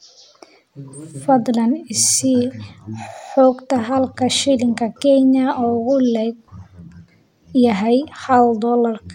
fadlan i sii xogta halka shilinka kenya uu le'eg yahay hal doolarka